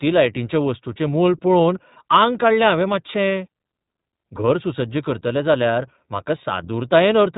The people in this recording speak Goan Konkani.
लायटीच्या वस्तूंचें मोल पळोवन आंग काडलें हांवें मातशें. घर सुसज्ज करतलें जाल्यार म्हाका सादूरतायेन